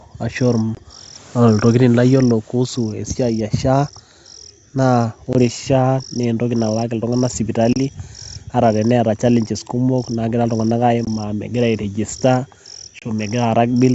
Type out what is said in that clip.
kuusu shaa. ore shaa naa entoki nalaaki iltung'anak sipitali, teneeta challenges kumok naagira ltunganak aimaa megira ai register ashu aa megira alak